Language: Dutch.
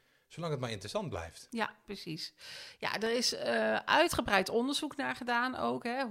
Zolang het maar interessant blijft. Ja, precies. Ja, er is eh, uitgebreid onderzoek naar gedaan ook. Hè?